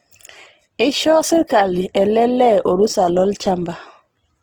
Eishoo sirkali ele lee orusa lolchamba